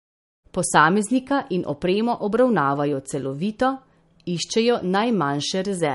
Posameznika in opremo obravnavajo celovito, iščejo najmanjše